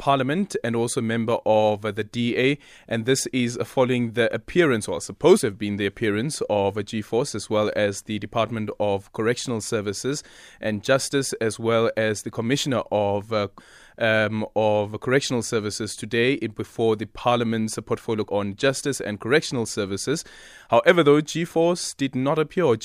parliament and also a member of the DA. And this is following the appearance, or supposed to have been the appearance, of a G4S as well as the Department of Correctional Services and Justice, as well as the Commissioner of uh, um, of Correctional Services today before the Parliament's Portfolio on Justice and Correctional Services. However, though, G4s did not appear, or